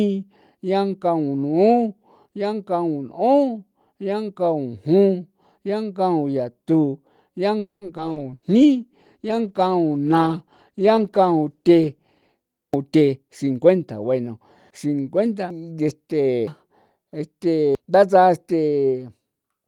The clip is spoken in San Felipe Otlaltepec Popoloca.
ni, yankau nu, yankau n'on, yankau jon, yankau yatu, yankau jni, yankau na, yankau the, u the cincuenta bueno cincuenta deste este datsaa este.